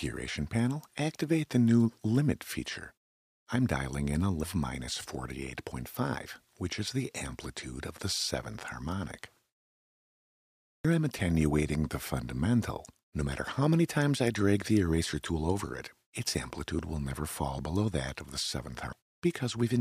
configuration panel, activate the new limit feature. I'm dialing in a limit of minus 48.5, which is the amplitude of the seventh harmonic. I'm attenuating the fundamental. No matter how many times I drag the eraser tool over it, its amplitude will never fall below that of the seventh because we've